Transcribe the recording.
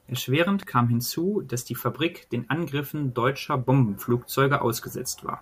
Erschwerend kam hinzu, dass die Fabrik den Angriffen deutscher Bombenflugzeuge ausgesetzt war.